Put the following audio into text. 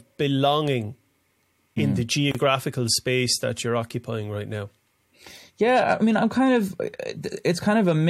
belonging in mm. the hmm. geographical space that you're occupying right now? Yeah, I mean, I'm kind of, it's kind of a